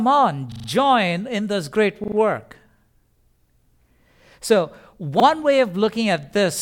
on, join in this great work. So, one way of looking at this